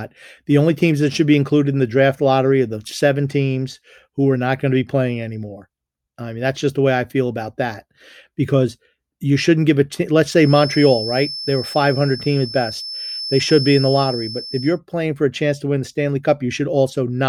The only teams that should be included in the draft lottery are the seven teams who are not going to be playing anymore. I mean, that's just the way I feel about that because you shouldn't give a. T- let's say Montreal, right? They were 500 team at best. They should be in the lottery. But if you're playing for a chance to win the Stanley Cup, you should also not